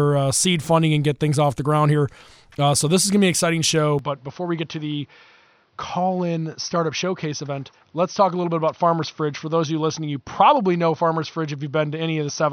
uh, seed funding and get things off the ground here. Uh, so this is gonna be an exciting show. But before we get to the call-in startup showcase event, let's talk a little bit about Farmers Fridge. For those of you listening, you probably know Farmers Fridge if you've been to any of the